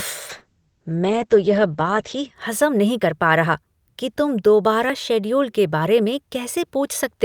उफ्फ, मैं तो यह बात ही हज़म नहीं कर पा रहा कि तुम दोबारा शेड्यूल के बारे में कैसे पूछ सकते